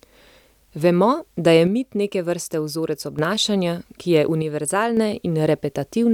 Vemo, da je mit neke vrste vzorec obnašanja, ki je univerzalne in repetitivne